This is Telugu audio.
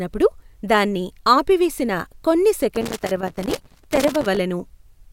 దాన్ని ఆపివేసిన కొన్ని సెకండ్ల తర్వాతనే తెరవవలెను.